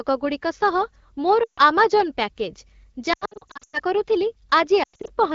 ପୁସ୍ତକଗୁଡ଼ିକ ସହ ମୋର Amazon package, ଯାହା ମୁଁ ଆଶା କରୁଥିଲି, ଆଜି ଆସି